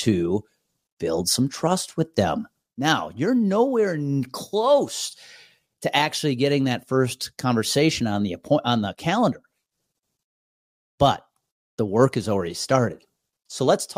to build some trust with them. Now, you're nowhere close to actually getting that first conversation on the appoint- on the calendar. But the work is already started. So let's